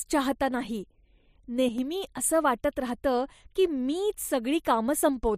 चाहता नाही, नेहमी असं वाटत राहतं की मीच सगळी कामं संपवतो.